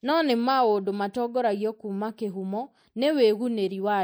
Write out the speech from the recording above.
No nĩ maũndũ matongoragio kuuma kĩhumo nĩ wĩgunĩri wa